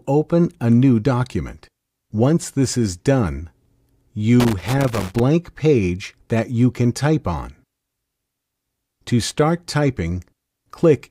open a new document. Once this is done, you have a blank page that you can type on. To start typing, click